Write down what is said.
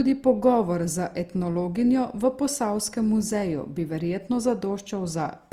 Tudi pogovor z etnologinjo v Posavskem muzeju bi verjetno zadoščal za